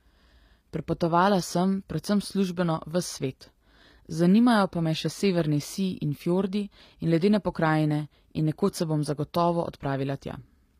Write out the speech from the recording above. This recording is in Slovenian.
Prepotovala sem, predvsem službeno, ves svet, zanimajo pa me še severni sij in fjordi in ledene pokrajine in nekoč se bom zagotovo odpravila tja.